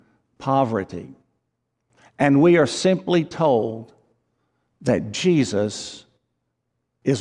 poverty. And we are simply told that Jesus is